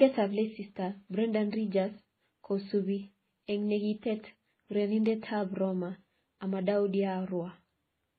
Netindet ab Leicester Brendan Ridgers kosubi eng negitet urerenindet ab Roma Amadou Diawara.